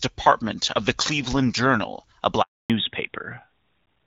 department of the "Cleveland Journal", a black newspaper.